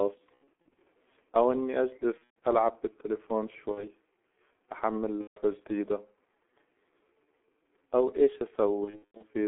الباص، أو إني أجلس ألعب بالتلفون شوي، أحمل لعبة جديدة، أو إيش أسوي مفيد؟